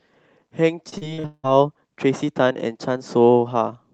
Heng Chee How Tracey Tan and Chan Soh Ha